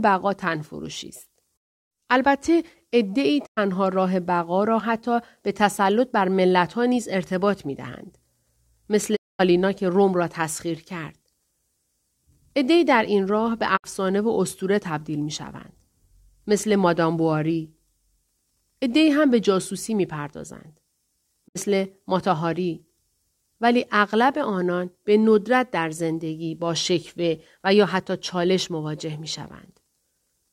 بقا تن فروشی است. البته ادعی تنها راه بقا را حتی به تسلط بر ملت ها نیز ارتباط می دهند. مثل سالینا که روم را تسخیر کرد. ادعی در این راه به افسانه و استوره تبدیل می شوند. مثل مادام بواری، عدهای هم به جاسوسی پردازند، مثل ماتاهاری ولی اغلب آنان به ندرت در زندگی با شکوه و یا حتی چالش مواجه می شوند.